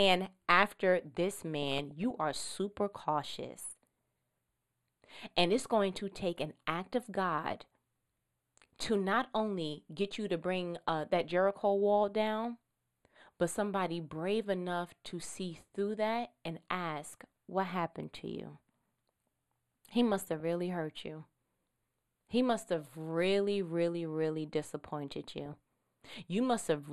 man after this man, you are super cautious and it's going to take an act of God to not only get you to bring uh, that Jericho wall down, but somebody brave enough to see through that and ask, What happened to you? He must have really hurt you. He must have really, really, really disappointed you. You must have